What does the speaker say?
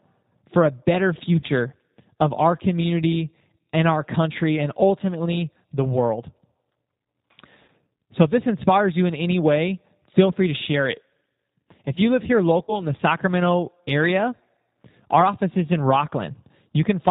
for a better future of our community and our country and ultimately the world. So if this inspires you in any way, feel free to share it. If you live here local in the Sacramento area, our office is in Rocklin. You can find